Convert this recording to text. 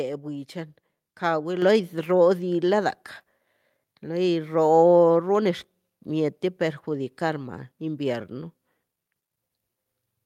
xie kawi loi rodi lak lei rroi rruners mieti perjudicar ma invierno.